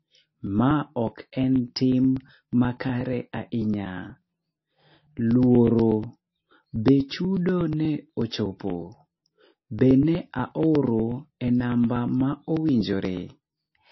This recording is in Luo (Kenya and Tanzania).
Ma ok en tim makare ahinya. Luoro. Be chudo ne ochopo. Be ne aoro e namba ma owinjore.